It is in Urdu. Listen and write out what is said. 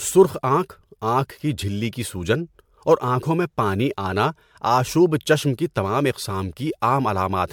سرخ آنکھ، آنکھ کی جھلی کی سوجن، اور آنکھوں میں پانی آنا آشوب چشم کی تمام اقسام کی عام علامات